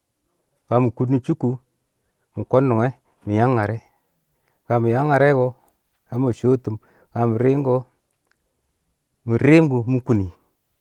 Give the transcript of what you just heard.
ka mɪ kʊn dɪ chʊb kʊ, mɪ kɔn nungɛ mɪ yang ngarɛ, ya ma shɔ ɪng tɪm, ka mɪ rɪm kɔ mɪ rɪm kɔ mɪ kʊnnɪ,